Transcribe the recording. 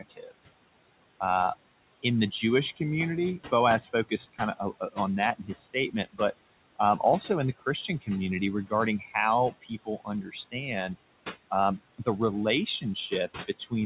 narrative. Uh, in the Jewish community, Boaz focused kind of uh, uh, on that in his statement, but um, also in the Christian community regarding how people understand um, the relationship between the